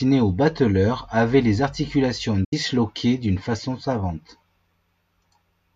aux bateleurs avaient les articulations disloquées d’une façon savante.